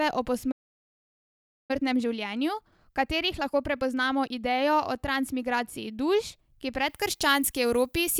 o posmrtnem življenju, v katerih lahko prepoznamo idejo o transmigraciji duš, ki predkrščanski Evropi sicer ni bila